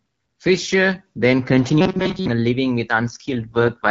Fischer then continued making a living with unskilled work while